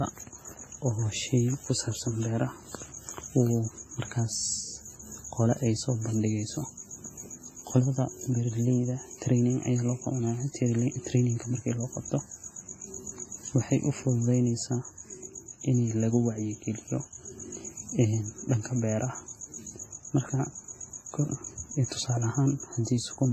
waa shey kusaabsan beeraha oo markas qola ey soo bandigeyso qoladha beeraleyda training ayaa loo qabanay training ka marki looqabto waxey ufudhuhdeneysa ini lagu wacyi galiyo danka beeraha marka tusaale ahaan hadi liskuimadha